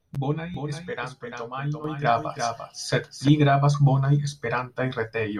Bonaj Esperanto-domajnoj gravas, sed pli gravas bonaj Esperantaj retejoj.